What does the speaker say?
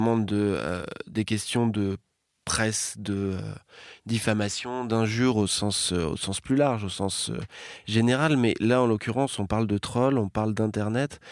de, euh, des questions de presse de euh, diffamation, d'injure au sens euh, au sens plus large, au sens euh, général. Mais là, en l'occurrence, on parle de troll, on parle d'internet.